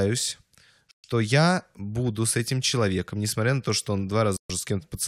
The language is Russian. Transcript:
решаюсь, что я буду с этим человеком, несмотря на то, что он два раза уже с кем-то